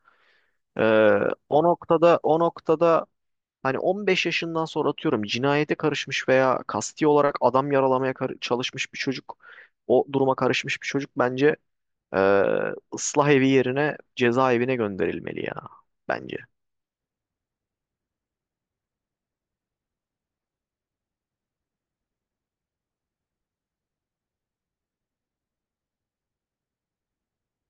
E, o noktada o noktada Hani 15 yaşından sonra atıyorum cinayete karışmış veya kasti olarak adam yaralamaya kar- çalışmış bir çocuk, o duruma karışmış bir çocuk bence e, ıslah evi yerine cezaevine gönderilmeli ya bence.